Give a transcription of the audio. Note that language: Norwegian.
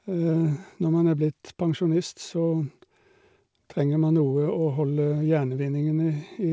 Når man er blitt pensjonist, så trenger man noe å holde hjernevindingene i